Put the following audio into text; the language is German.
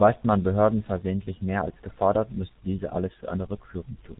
man Behörden versehentlich mehr als gefordert, müssen diese alles für eine Rückführung tun.